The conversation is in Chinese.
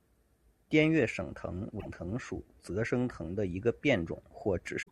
滇越省藤藤属泽生藤的一个变种或只